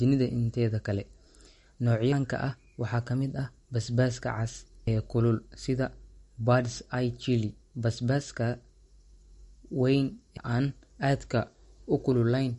dunida inteeda kale. Noocyada caanka ah waxaa ka mid ah basbaaska cas ee kulul sida Bird's Eye Chili, basbaaska weyn aan aadka u kululayn